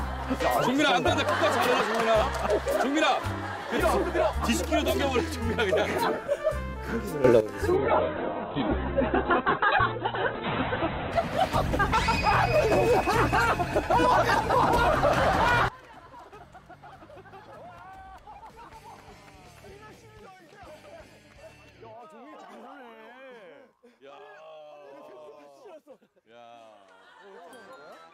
종민아 안 된다 끝까지 잘해라 종민아 종민아 밀어 밀어 뒤집기로 넘겨버려 준비야 그냥 크게 잘하려고 했는데 종이야 뒤로 이거 심리가 있어 야 종이 장사네 야 실었어 야 어, 어떻게